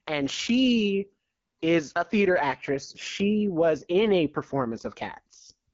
and she is a theater actress. She was in a performance of Cats.